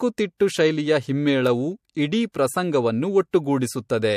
ತೆಂಕುತಿಟ್ಟು ಶೈಲಿಯ ಹಿಮ್ಮೇಳವು ಇಡೀ ಪ್ರಸಂಗವನ್ನು ಒಟ್ಟುಗೂಡಿಸುತ್ತದೆ.